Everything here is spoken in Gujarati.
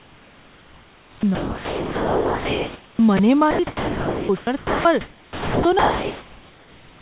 સ્નોર્કલિંગ કરવા માટે મને મારી તરવાની કુશળતા પર ભરોસો નથી.